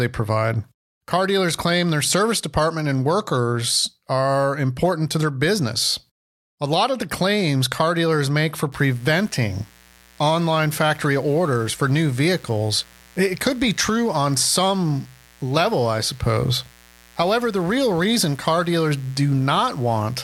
they provide. Car dealers claim their service department and workers are important to their business. A lot of the claims car dealers make for preventing online factory orders for new vehicles, it could be true on some level, I suppose. However, the real reason car dealers do not want